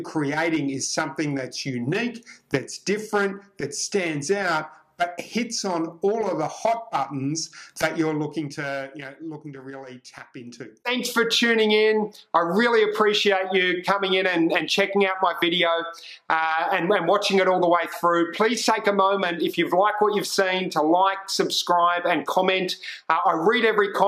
creating is something that's unique, that's different, that stands out, but hits on all of the hot buttons that you're looking to, you know, looking to really tap into. Thanks for tuning in. I really appreciate you coming in and, and checking out my video uh, and, and watching it all the way through. Please take a moment, if you've liked what you've seen, to like, subscribe, and comment. Uh, I read every